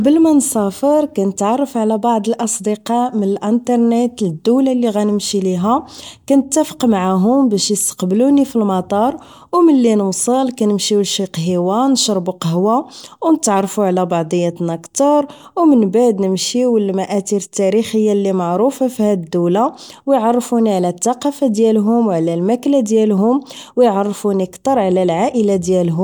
قبل ما نسافر نتعرف على بعض الأصدقاء من الانترنيت للدول اللي غنمشي ليها كي نتفق معاهم باش يستقبلني في المطا. وملي نوصل كنمشيو لشي قهيوة نشربو قهوة ونتعرف على بعضياتنا كثر ومن بعد نمشيو المأثر التاريخيه اللي معروفه فهاذ الدوله ويعرفونا على الثقافه ديالهم وعلى الماكلة ديالهم ويعرفوني اكثر على العائلات ديالهم